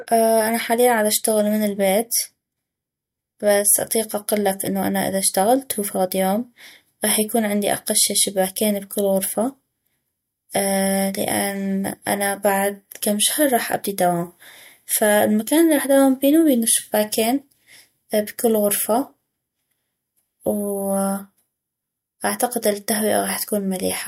انا حاليا عدشتغل من البيت بس اطيق اقلك انو انا اذا اشتغلتو فغد يوم راح يكون عندي اقل شي شباكين بكل غرفة لان انا بعد كم شهر راح ابدي دوام فالمكان الي غاح اداوم بينو بينو شباكين بكل غرفة واعتقد التهوئة غاح تكون مليحة